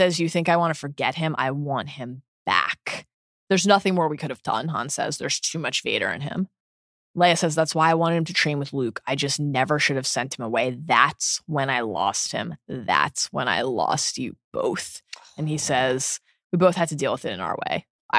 says, You think I want to forget him? I want him back. There's nothing more we could have done, Han says. There's too much Vader in him. Leia says, That's why I wanted him to train with Luke. I just never should have sent him away. That's when I lost him. That's when I lost you both. And he says, We both had to deal with it in our way. I